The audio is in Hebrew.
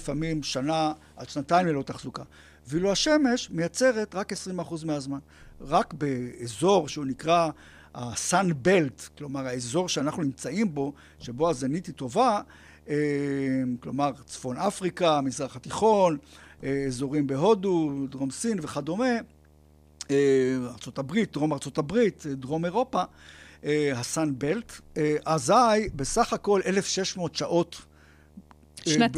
לפעמים שנה עד שנתיים ללא תחזוקה. ואילו השמש מייצרת רק 20% מהזמן. רק באזור שהוא נקרא ה-sun belt, כלומר האזור שאנחנו נמצאים בו, שבו הזנית היא טובה, אה, כלומר צפון אפריקה, מזרח התיכון, אה, אזורים בהודו, דרום סין וכדומה, אה, ארה"ב, דרום ארה"ב, דרום אירופה, אה, הסאן בלט, אה, אזי בסך הכל 1,600 שעות. אה, שנתיות.